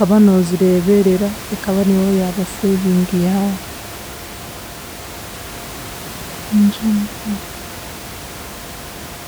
okaba noozireeberera ekaba niyo yaaba saving yaawe, ningira nibyebyo.